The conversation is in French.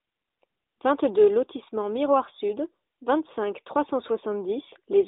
vingt-deux lotissement Miroir Sud, vingt-cinq, trois cent soixante-dix, Les